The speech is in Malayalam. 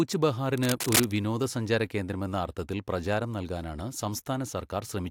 കൂച്ച് ബെഹാറിന് ഒരു വിനോദസഞ്ചാര കേന്ദ്രമെന്ന അർത്ഥത്തിൽ പ്രചാരം നൽകാനാണ് സംസ്ഥാന സർക്കാർ